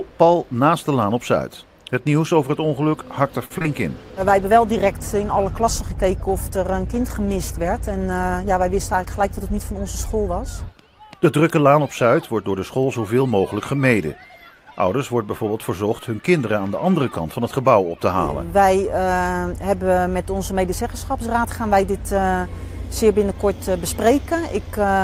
pal naast de Laan op Zuid. Het nieuws over het ongeluk hakt er flink in. Wij hebben wel direct in alle klassen gekeken of er een kind gemist werd. En eh, ja, wij wisten eigenlijk gelijk dat het niet van onze school was. De drukke Laan op Zuid wordt door de school zoveel mogelijk gemeden. Ouders wordt bijvoorbeeld verzocht hun kinderen aan de andere kant van het gebouw op te halen. Wij eh, hebben met onze medezeggenschapsraad gaan wij dit eh, zeer binnenkort eh, bespreken. Ik